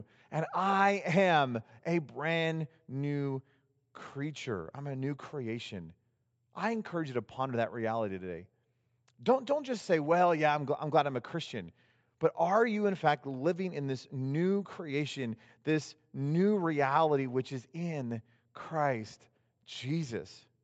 and I am a brand new creature. I'm a new creation. I encourage you to ponder that reality today. Don't, don't just say, well, yeah, I'm, gl- I'm glad I'm a Christian. But are you, in fact, living in this new creation, this new reality which is in Christ Jesus?